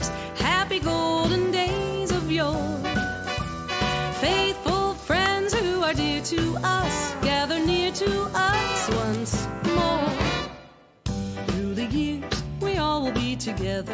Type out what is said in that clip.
to us, gather near to us once more. Through the years, we all will be together,